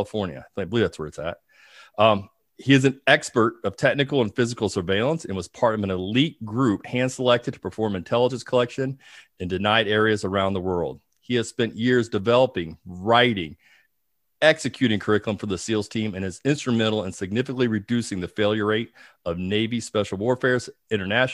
California. I believe that's where it's at. Um, he is an expert of technical and physical surveillance and was part of an elite group hand selected to perform intelligence collection in denied areas around the world. He has spent years developing, writing, executing curriculum for the SEALs team and is instrumental in significantly reducing the failure rate of Navy Special Warfare's internationally